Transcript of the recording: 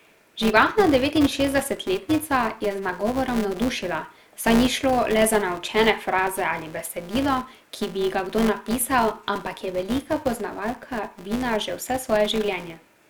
Živahna devetinšestdesetletnica je z nagovorom navdušila, saj ni šlo le za naučene fraze ali besedilo, ki bi ji ga kdo napisal, ampak je velika poznavalka vina že vse svoje življenje.